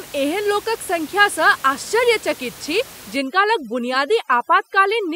एहन लोकक संख्यासँ आश्चर्यचकित छी जिनका लग बुनियादी आपातकालीन